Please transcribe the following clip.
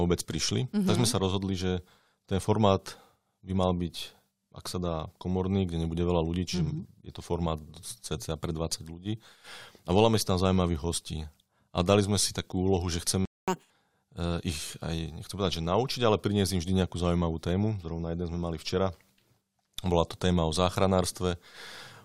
vôbec prišli. Mm-hmm. Tak mhm. sme sa rozhodli, že ten formát by mal byť, ak sa dá, komorný, kde nebude veľa ľudí, čiže mm-hmm. je to formát cca pre 20 ľudí. A voláme si tam zaujímavých hostí. A dali sme si takú úlohu, že chceme e, ich aj, nechcem povedať, že naučiť, ale priniesť im vždy nejakú zaujímavú tému. Zrovna jeden sme mali včera. Bola to téma o záchranárstve